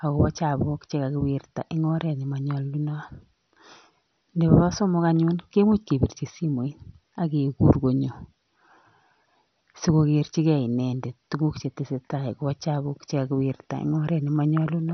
akobo chabuk chekakiwirta en oret. Nebo somok, kimuche kebirchi simoit sikonyo inendet akokerchige chabuuk choton chekakiwiryta en oret nemonyolu en